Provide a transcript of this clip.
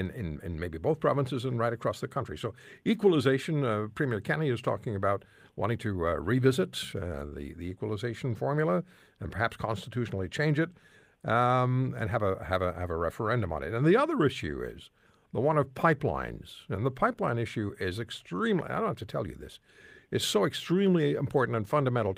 in, in, in maybe both provinces and right across the country. So equalization, uh, Premier Kenney is talking about wanting to uh, revisit uh, the, the equalization formula and perhaps constitutionally change it um, and have a, have, a, have a referendum on it. And the other issue is the one of pipelines. And the pipeline issue is extremely, I don't have to tell you this, is so extremely important and fundamental